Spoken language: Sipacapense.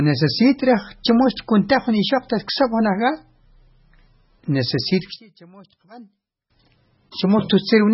necesit re' chemo ixkuntaaj, jun ixooq ataq xtk'osb'ik jun ajk'aal, necesit kçhi' chemo ixtiq b'aan, chemo xtutzrik